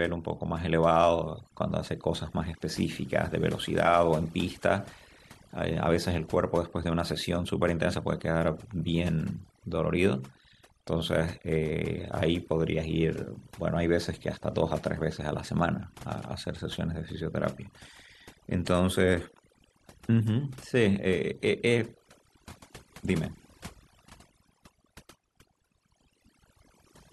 un poco más elevado, cuando hace cosas más específicas de velocidad o en pista, eh, a veces el cuerpo después de una sesión súper intensa puede quedar bien dolorido. Entonces, eh, ahí podrías ir, bueno, hay veces que hasta dos a tres veces a la semana a a hacer sesiones de fisioterapia. Entonces, ujú, sí, eh, eh, eh, dime.